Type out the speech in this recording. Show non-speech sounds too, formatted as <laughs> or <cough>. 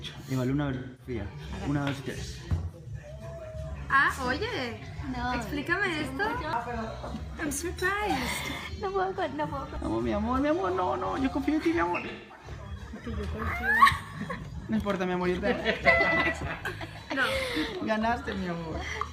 una versión Sofía. Una, dos y tres. Ah, oye. Explícame esto. I'm surprised. No puedo, no puedo. No, mi amor, mi amor, no, no. Yo confío en ti, mi amor, mi No importa, mi amor, yo te... <laughs> No. Ganaste, mi amor.